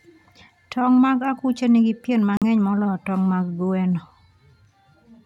Tong' mag akuche nigi pien mang'eny moloyo tong' mag gweno.